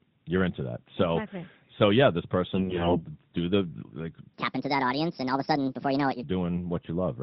you're into that. So exactly so yeah, this person, you know, do the like tap into that audience, and all of a sudden, before you know it, you're doing what you love,